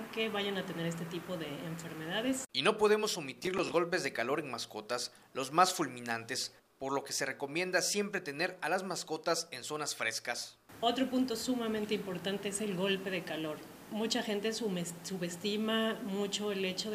que vayan a tener este tipo de enfermedades. Y no podemos omitir los golpes de calor en mascotas, los más fulminantes, por lo que se recomienda siempre tener a las mascotas en zonas frescas. Otro punto sumamente importante es el golpe de calor. Mucha gente subestima mucho el hecho